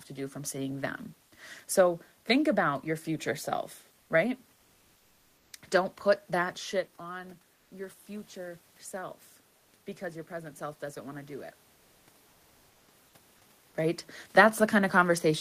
to do from seeing them. So think about your future self, right? Don't put that shit on your future self because your present self doesn't want to do it right? That's the kind of conversation